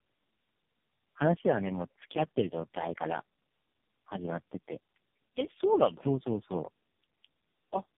話はね、もう付き合ってる状態から始まってて。え、そうなのそうそうそう。